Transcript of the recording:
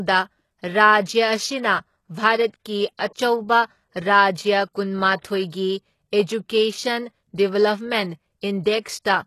ꯔꯥꯖ꯭ꯌ ꯑꯁꯤꯅ ꯚꯥꯔꯠꯀꯤ ꯑꯆꯧꯕ ꯔꯥꯖ꯭ꯌ ꯀꯨꯟꯃꯥꯊꯣꯢꯒꯤ ꯑꯦꯖꯨꯀꯦꯁꯟ ꯗꯤꯕꯦꯂꯞꯃꯦꯟꯠ ꯏꯟꯗꯦꯀꯁꯇ